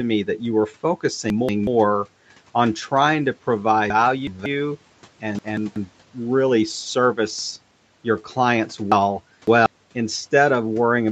me that you were focusing more on trying to provide value and and really service your clients well instead of worrying